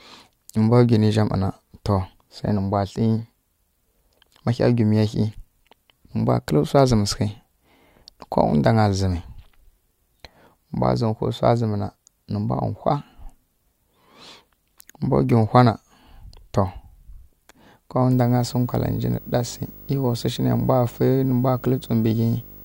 ma mbwa wgi ninzja ˈma na to se nǝ mbwa tli maɦya wgi miya ɦyi mbwa kǝlǝ wsa zǝmǝ sǝghi nǝ ko wundangaa zǝmi ma mbwa zǝmǝ whǝ wsa zǝmǝ na nǝ mbwa wha ma mbwa wgi wha na to ko wundanga sǝ nkwala nji nǝ ɗasi ei wa wsi shǝ ne mbwa fi nǝ mbwa kǝlǝ tsu mbǝ ghi